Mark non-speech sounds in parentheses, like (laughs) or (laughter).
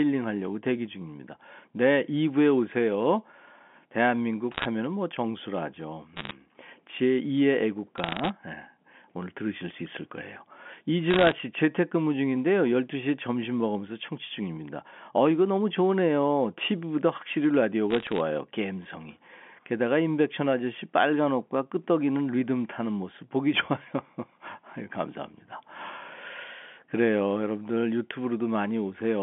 힐링하려고 대기 중입니다. 네 2부에 오세요. 대한민국 하면은 뭐 정수라죠. 음. 제2의 애국가. 네. 오늘 들으실 수 있을 거예요. 이진화 씨 재택근무 중인데요. 12시에 점심 먹으면서 청취 중입니다. 어 이거 너무 좋으네요. TV보다 확실히 라디오가 좋아요. 게임성이 게다가 임백천 아저씨 빨간 옷과 끄떡이는 리듬 타는 모습 보기 좋아요. (laughs) 아유 감사합니다. 그래요. 여러분들 유튜브로도 많이 오세요.